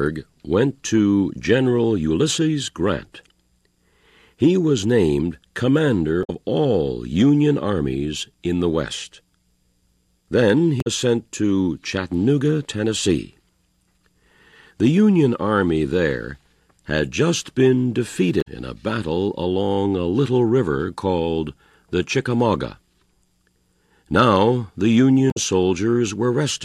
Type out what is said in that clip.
went to General Ulysses Grant he was named commander of all Union armies in the West. Then he was sent to Chattanooga, Tennessee. The Union army there had just been defeated in a battle along a little river called the Chickamauga. Now the Union soldiers were resting